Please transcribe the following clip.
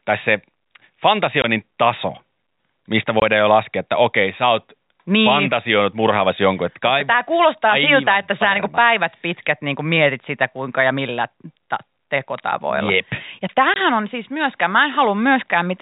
tai se fantasioinnin taso, mistä voidaan jo laskea, että okei, sä oot niin. fantasioinut murhaavasi jonkun. Että kai... Tämä kuulostaa siltä, että sä niin päivät pitkät niin mietit sitä, kuinka ja millä ta- tekotavoilla. Jep. Ja tämähän on siis myöskään, mä en halua myöskään mitään